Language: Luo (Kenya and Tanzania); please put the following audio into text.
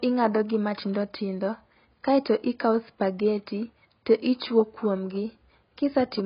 ing'ado gi matindo tindo kae to ikawo supageti to ichuo kuom gi ,kisetimo